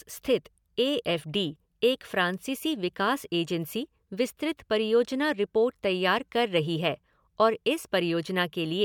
स्थित A F D, एक फ़्रांसीसी विकास एजेंसी, विस्तृत परियोजना रिपोर्ट तैयार कर रही है और इस परियोजना के लिए